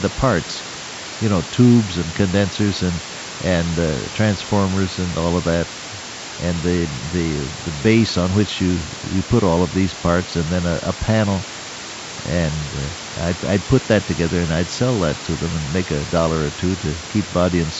the parts, you know, tubes and condensers and and uh, transformers and all of that, and the the the base on which you you put all of these parts, and then a, a panel and uh, I'd, I'd put that together and I'd sell that to them and make a dollar or two to keep body and